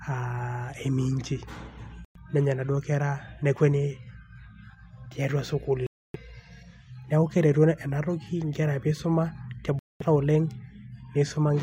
aa eminchi nenya inaduoo kera nekweni tiatua sukulini .niaku keretu ena toki inkera pisuma te mborata oleng ,neisuma